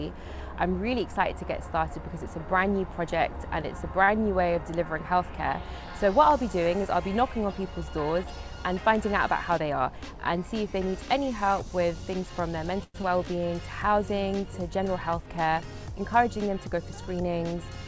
I'm really excited to get started because it's a brand new project and it's a brand new way of delivering healthcare. So what I'll be doing is I'll be knocking on people's doors and finding out about how they are and see if they need any help with things from their mental wellbeing to housing to general healthcare, encouraging them to go for screenings,